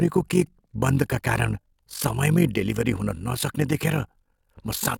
गरेको केक बन्दका कारण समयमै डेलिभरी हुन नसक्ने देखेर म